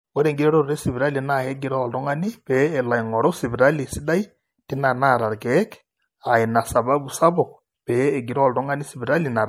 ore eng'iroroto esipitali naa egiroo oltung'ani pee elo aing'oru sipitali sidai tina naata irkeek, aa ina sababu sapuk pee egiroo oltung'ani sipitali